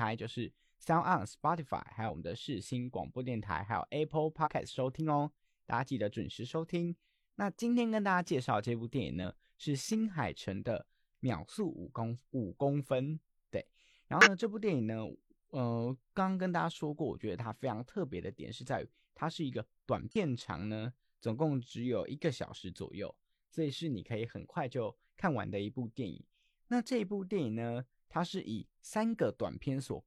台，就是 Sound on Spotify，还有我们的视新广播电台，还有 Apple Podcast 收听哦。大家记得准时收听。那今天跟大家介绍这部电影呢，是新海诚的《秒速五公五公分》对。然后呢，这部电影呢，呃，刚刚跟大家说过，我觉得它非常特别的点是在于，它是一个短片的电影，它的片长呢，总共只有一个小时左右，所以是你可以很快就看完的一部电影。那这一部电影呢，它是以三个短片所